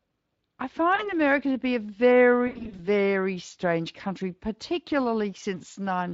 I find America to be a very, very strange country, particularly since 9